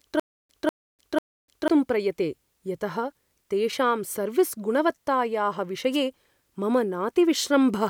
प्रयते, यतः तेषां सर्विस्गुणवत्तायाः विषये मम नाति विश्रम्भः।